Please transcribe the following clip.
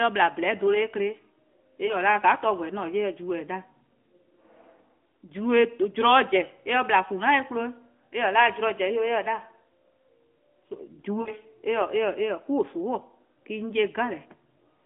eh kpon, en 'da :ka glu gor-a :yee' 'an 'ye-dih 'o jiba-a 'da :ao', jibe :mor zorn zen :mor eh no :kula' doh eh kpon or. eh-' 'de zorn zen 'o eh-' 'da :ao', jibe eh-: 'kwi-soon'-: me-: 'on 'ye deh 'jeh-eh